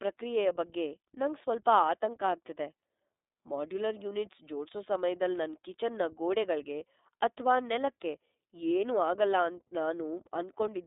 ಪ್ರಕ್ರಿಯೆಯ ಬಗ್ಗೆ ನಂಗ್ ಸ್ವಲ್ಪ ಆತಂಕ ಆಗ್ತಿದೆ. ಮಾಡ್ಯುಲರ್ ಯೂನಿಟ್ಸ್ ಜೋಡ್ಸೋ ಸಮ್ಯದಲ್ ನನ್ ಕಿಚನ್ನ ಗೋಡೆಗಳ್ಗೆ ಅಥ್ವಾ ನೆಲಕ್ಕೆ ಏನೂ ಆಗಲ್ಲ ಅಂತ್ ನಾನ್ ಅನ್ಕೊಂಡಿದ್ದೀನಿ.